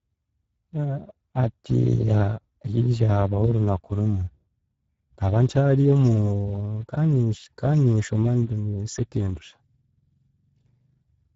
hatiiya hiija habaho orunaku rumwe, nkaba kyaryo omu nkani nkaninshoma ndi mu secondary